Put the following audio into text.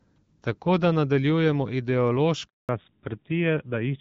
Tako da nadaljujemo ideološke razprtije, da